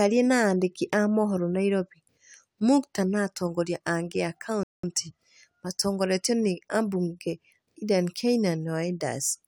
Akiaria na andĩki a mohoro Nairobi, Muktar na atongoria angĩ a kauntĩ matongoretio nĩ ambunge Adan Keynan wa Eldas,